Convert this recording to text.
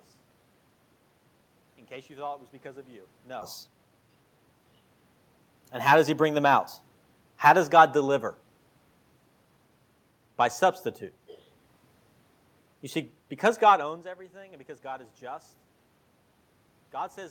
In case you thought it was because of you. No, promise. And how does he bring them out? How does God deliver? By substitute. You see, because God owns everything and because God is just, God says